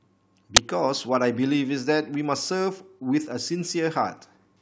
because what I believe is that we must serve with a sincere heart